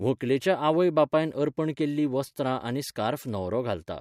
वेगवेगळ्या उद्देगां खातीर दरेका शारांत नॅटवर्किंगाच्यो कार्यावळी जायत आसतात.